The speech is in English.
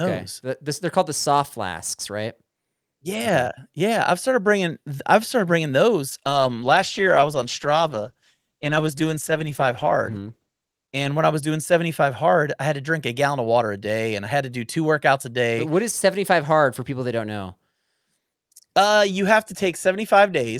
okay. those. The, this, they're called the soft flasks, right? Yeah, yeah. I've started bringing I've started bringing those. Um, last year I was on Strava, and I was doing 75 hard. hmm And when I was doing 75 hard, I had to drink a gallon of water a day, and I had to do two workouts a day. What is 75 hard for people that don't know? Uh, you have to take 75 days,